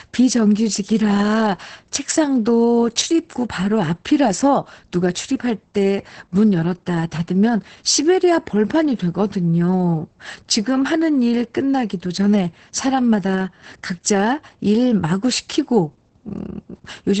비정규직이라 책상도 출입구 바로 앞이라서 누가 출입할 때 문 열었다 닫으면 시베리아 벌판이 되거든요. 지금 하는 일 끝나기도 전에 사람마다 각자 일 마구 시키고, 음, 요즘